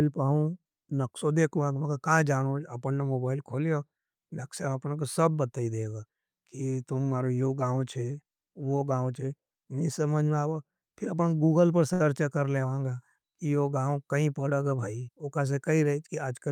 पहाँ नक्सो देखवाँ, मैं कहा क्या जाना है, अपना मोबायल खोलिया, नक्से अपना कहा सब बताई देगा। कि तुम मारे यो गाउच्छे, वो गाउच्छे, निसमंज में आपका, फिर अपना गूगल पर सर्च्या कर लेवाँ। कि यो गाउच्छ सर्च्या कर लेवाँ,